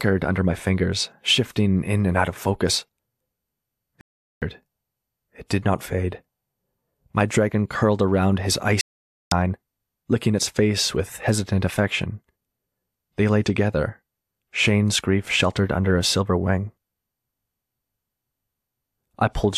under my fingers, shifting in and out of focus. It flickered. It did not fade. My dragon curled around his icy canine, licking its face with hesitant affection. They lay together, Shane's grief sheltered under a silver wing. I pulled